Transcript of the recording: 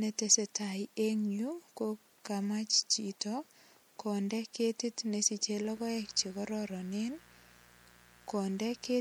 netesetai eng yu ko kamach chito kondeet ketit nesiche kokoek chekororonen ,kondeet